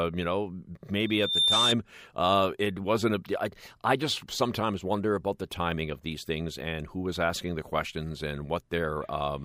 you know maybe at the time uh, it wasn't. A, I, I just sometimes wonder about the timing of these things and who was asking the questions and what their um,